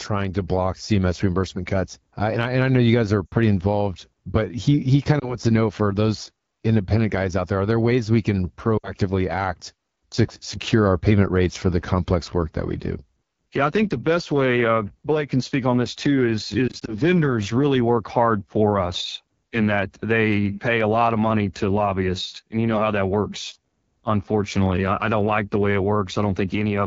trying to block CMS reimbursement cuts. Uh, and, I, and I know you guys are pretty involved but he he kind wants to know for those independent guys out there, are there ways we can proactively act to secure our payment rates for the complex work that we do? Yeah, I think the best way uh, Blake can speak on this too is is the vendors really work hard for us in that they pay a lot of money to lobbyists, and you know how that works. Unfortunately, I, I don't like the way it works. I don't think any of